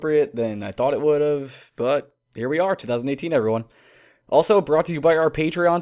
than I thought it would have, but here we are, 2018, everyone. Also brought to you by our Patreon